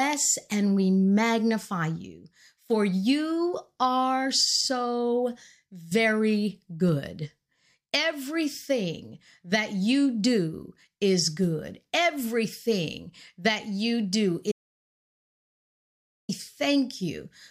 and we magnify you for you are so very good everything that you do is good. Everything that you do thank you